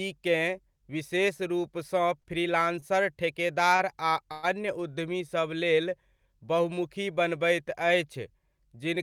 विशेष रूपसँ फ्रीलान्सर, ठेकेदार आ अन्य उद्यमीसभ लेल बहुमुखी बनबैत अछि